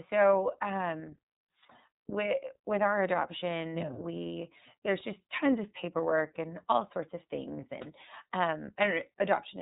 So, um, with with our adoption yeah. we there's just tons of paperwork and all sorts of things and um i don't know adoption